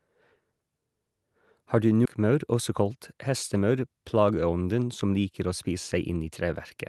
Har du stokkmaur, også kalt hestemaur, plageånden som liker å spise seg inn i treverket?